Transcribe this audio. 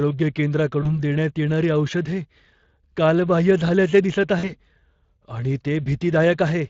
आरोग्य केंद्राकडून देण्यात येणारी औषधे कालबाह्य झाल्याचे दिसत आहे आणि ते भीतीदायक आहे.